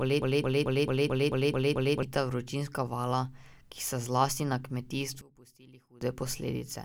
izrazita vročinska vala, ki sta zlasti na kmetijstvu pustili hude posledice.